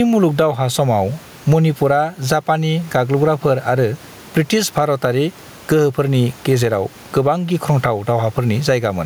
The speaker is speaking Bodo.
मुलुग दावहा समाव, मणिपुरा जापानी गाग्लोबग्राफोर आरो ब्रिटिश भारतारि गोहोफोरनि गेजेराव गोबां गिख्रंथाव दावहाफोरनि जायगामोन।